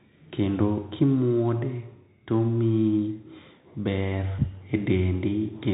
kendo kimuode tomiyi ber e dendi